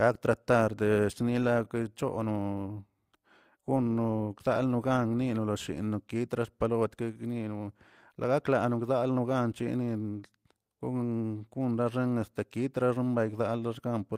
Gak tratar de snilague choꞌo gono zgan logan niniloshi nokitra xtapalot gnino la gaklano bdalolano ganchenin kon- kon xtekitra xnanon begdayo gan